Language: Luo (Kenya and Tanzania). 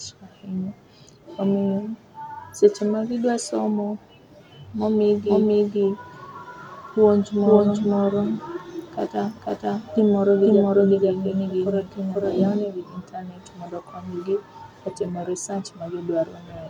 omiyo seche magidwa somo, momigi ,puonj moro kata gimoro gi japuonj ni ging'i, koro eka ginyalo yawnegi internet mondo okonygi e timo research magidwarono